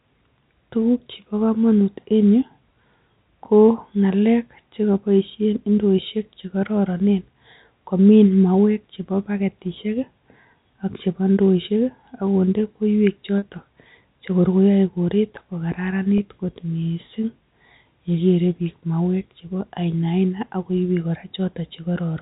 Tukuk chebo kamanut en yu, ko ngalek che kaboisien indoisiek che kororonen, komin mauwek chebo baketisiek ii ak chebo ndoisiek ii ak konde koiwek chotok che kor koyoe koret kokasraranit kot mising ye kere piik mauwek chebo ainaina ak koiwek kora choto che kororon.